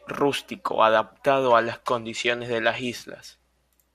rústico, adaptado a las condiciones de las islas.